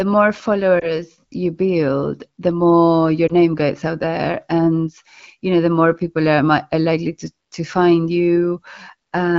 more followers you build, the more your name gets out there. And, you know, the more people are, are likely to, to find you.